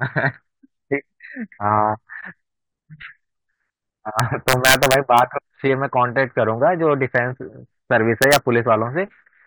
ठीक हाँ हाँ, तो मैं तो भाई बाथरूम फिर मैं कांटेक्ट करूंगा जो डिफेंस सर्विस है या पुलिस वालों से